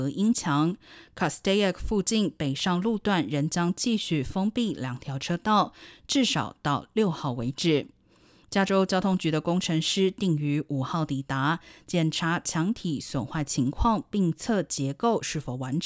音墙 c a s t a i 附近北上路段仍将继续封闭两条车道，至少到六号为止。加州交通局的工程师定于五号抵达，检查墙体损坏情况，并测结构是否完